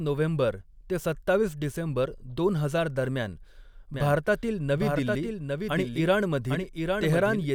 November ते सत्तावीस December दोन हजार दरम्यान, भारतातील नवी दिल्ली आणि इराण मधील तेहरान